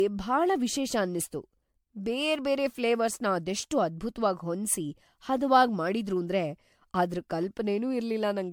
ಭಾಳ ವಿಶೇಷ ಅನ್ನಿಸ್ತು, ಬೇರ್ಬೇರೆ ಫ್ಲೇವರ್ಸ್‌ನ ಅದೆಷ್ಟ್‌ ಅದ್ಭುತ್ವಾಗ್ ಹೊಂದ್ಸಿ ಹದವಾಗ್‌ ಮಾಡಿದ್ರೂಂದ್ರೆ ಅದ್ರ್ ಕಲ್ಪನೆನೂ ಇರ್ಲಿಲ್ಲ ನಂಗೆ.